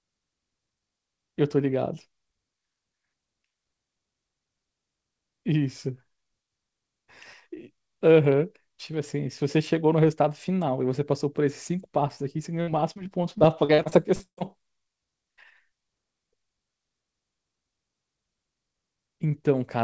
eu tô ligado. Isso. Aham. Tipo assim, se você chegou no resultado final e você passou por esses cinco passos aqui, você ganhou o máximo de pontos que dá pra ganhar nessa questão. Então, cara,